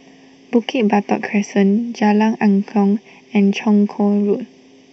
Bukit Batok Crescent Jalan Angklong and Chong Kuo Road